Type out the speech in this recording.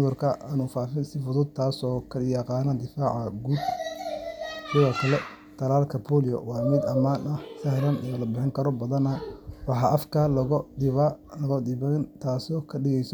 cudurka aanu faafi karin si fudud – taas waxaa loo yaqaan .Sidoo kale, tallaalka polio waa mid ammaan ah oo sahlan in la bixiyo, badanaa waxaa afka looga dhibaa, taasoo ka dhigaysa